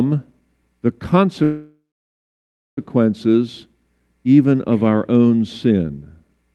the consequences even of our own sin.